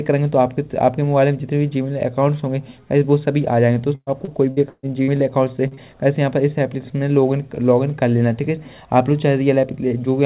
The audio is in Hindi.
करेंगे तो आपके आपके मोबाइल में जितने भी जी अकाउंट्स होंगे कैसे वो सभी आ जाएंगे दोस्तों आपको कोई भी अपने जी अकाउंट से कैसे यहाँ पर इस एप्लीकेशन में लॉग इन लॉग इन कर लेना ठीक है आप लोग चाहे रियल ऐप जो